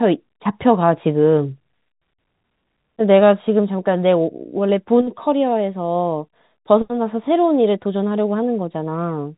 잡혀가, 지금. 근데 내가 지금 잠깐 내 오- 원래 본 커리어에서 벗어나서 새로운 일에 도전하려고 하는 거잖아.